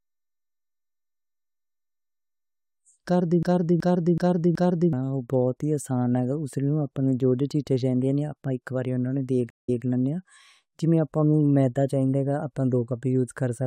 گھر دے او بہت آسان ہے۔ اُس نوں آپاں نوں جو جو چیزاں چاہیدیاں نیں، آپاں اک وری ویکھ لیندے، جیوے آپاں نوں میدہ چاہیدا، آپاں دو کپ یوز کر